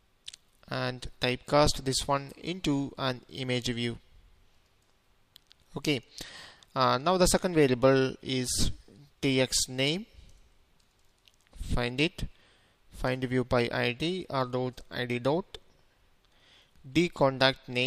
and typecast this one into an image view okay uh, now the second variable is tx name find it find view by id R uh, dot id dot the